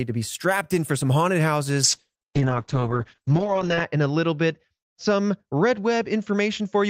to be strapped in for some haunted houses in October. More on that in a little bit. Some red web information for